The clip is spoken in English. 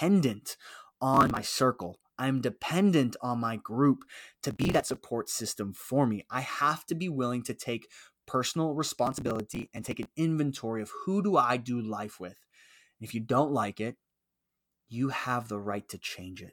dependent on my circle. I'm dependent on my group to be that support system for me. I have to be willing to take personal responsibility and take an inventory of who do I do life with. And if you don't like it, you have the right to change it.